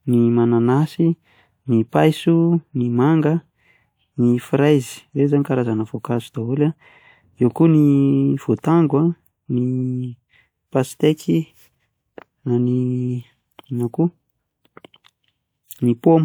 ny mananasy, ny paiso, ny manga, ny frezy, ireo zany karazana voankazo, eo koa ny voatango, ny pasteque, ah ny inona koa ny paoma.